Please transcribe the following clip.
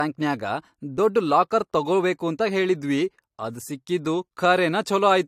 ಬ್ಯಾಂಕ್ನ್ಯಾಗ ದೊಡ್ಡ್ ಲಾಕರ್ ತೊಗೊಬೇಕಂತ ಹೇಳಿದ್ವಿ, ಅದ್ ಸಿಕ್ಕಿದ್ದು ಖರೇನ ಛೊಲೋ